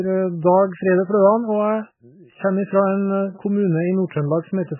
Dag Freider Fløan, og jeg kjem ifra en kommune i Nord-Trøndelag som heter